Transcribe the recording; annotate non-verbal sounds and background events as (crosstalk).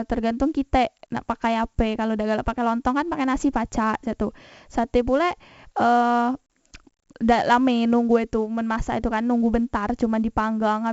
tergantok kitek nak pakai ape kalo dak galak pake lontong kan pake nasi pacak cak tu sate pulek e (hesitation) dak lame nunggu e tu men masak e tu kan nunggu bentar cuman di panggang